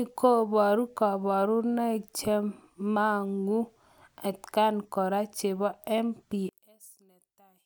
koparuu kabarunaik chemanguu atkaan koraa chepoo MPS netai.